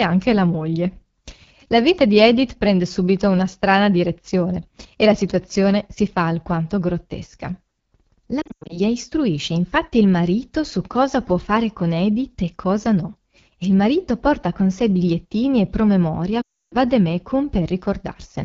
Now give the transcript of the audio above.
anche la moglie. La vita di Edith prende subito una strana direzione e la situazione si fa alquanto grottesca. La moglie istruisce infatti il marito su cosa può fare con Edith e cosa no, e il marito porta con sé bigliettini e promemoria vademecum per ricordarsene.